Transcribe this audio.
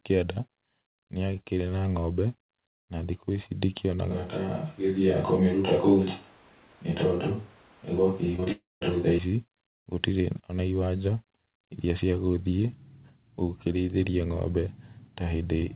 kĩanda nĩ akĩrĩ na ng'ombe, na thikũ ici ndikĩinaga ta thiaga kũmĩruta kũu nja, nĩ tondũ nĩ gwakĩihũrire andũ thaa ici ona gũtirĩ na iwanja irĩa cia gũthiĩ gũkĩrĩithĩria ng'ombe ta hĩndĩ